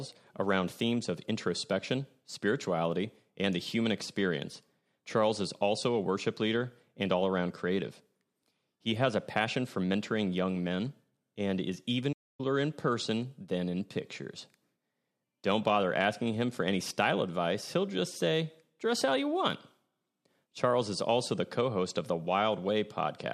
around themes of introspection, spirituality, and the human experience. Charles is also a worship leader and all around creative. He has a passion for mentoring young men and is even cooler in person than in pictures. Don't bother asking him for any style advice, he'll just say, dress how you want. Charles is also the co host of the Wild Way podcast,